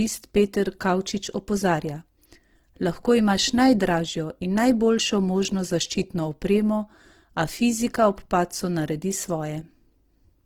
Peter Kavčič opozarja: "Lahko imaš najdražjo in najboljšo možno zaščitno opremo, a fizika ob padcu naredi svoje.